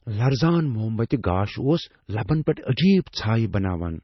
لرزان موم بتہِ گاش اوس لبن پیٹھ عجیب ژھایہ بناوان ۔